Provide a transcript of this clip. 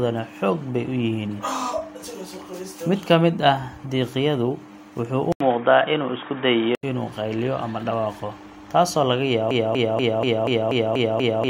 xoog bay u yihiin. Mid ka mid ah diigyadu wuxuu u muuqdaa inuu isku dayayo inuu qayliyo ama dhawaaqo, taasoo laga yaabo